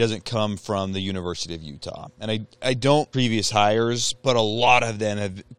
doesn't come from the University of Utah. And I, I don't previous hires, but a lot of them have